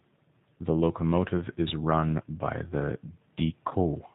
The locomotive is run by the Didcot